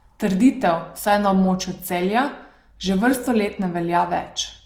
Trditev, vsaj na območju Celja, že vrsto let ne velja več.